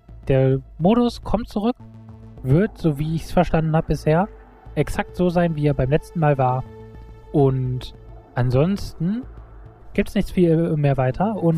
der Modus kommt zurück, wird, so wie ich es verstanden habe bisher, exakt so sein, wie er beim letzten Mal war. Und ansonsten gibt es nichts viel mehr weiter. Und